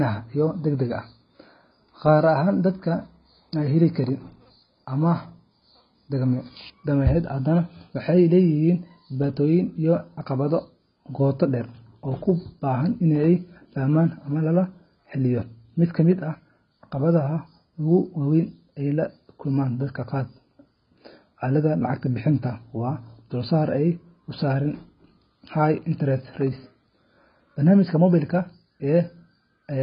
degdegga ah, gaar ahaan dadka aan heli karin amaah dhaqameed, haddana waxay leeyihiin dhibaatooyin iyo caqabado qoto dheer oo u baahan in la fahmo lana xalliyo. Mid ka mid ah caqabadaha ugu waa weyn ee ay la kulmaan dadka qaata amaahda aaladaha lacag-bixinta waa dulsaar aad u sarreeya high interest rates. Barnaamijyadan moobilka ee